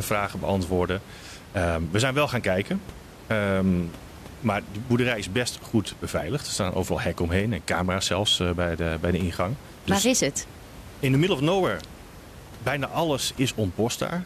vragen beantwoorden. Ehm, we zijn wel gaan kijken. Ehm, maar die boerderij is best goed beveiligd. Er staan overal hek omheen en camera's zelfs eh, bij, de, bij de ingang. Dus Waar is het? In de middle of nowhere. Bijna alles is ontbost daar.